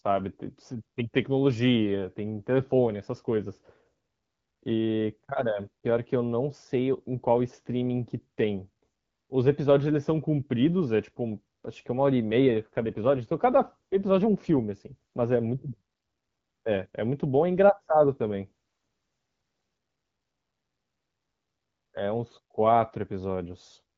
sabe? Tem tem tecnologia, tem telefone, essas coisas. E, cara, pior que eu não sei em qual streaming que tem. Os episódios eles são compridos, é tipo, um- acho que é uma hora e meia cada episódio. Então cada episódio é um filme, assim. Mas é muito, é, é muito bom e engraçado também. É uns quatro episódios.